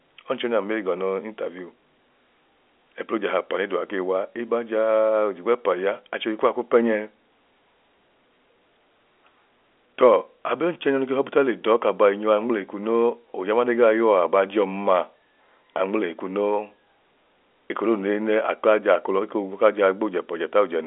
ọnchọnyam ei gọ nọọ interview ẹpl'ojahaapa ne duwa kee waa eba jaaaa oj'igwẹpa iya achohi kuwa ku pẹnyẹ tọọ abọnchọnya nu ke họbu ta le dọọ ka bai nyọọa anmleikwu noo ojama ne gaa yuọ a aba jọọn ma anmleikwu noo eko doodu ne ne akla jaa akla jaa gb'ojẹpa ojẹta ojẹnẹ